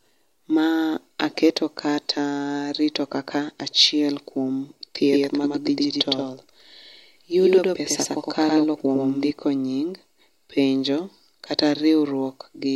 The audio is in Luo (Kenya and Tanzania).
Ma aketo kata arito kaka achiel kuom thieth mag digital. Yudo pesa kokalo kuom ndiko nying, penjo, kata riwruok gi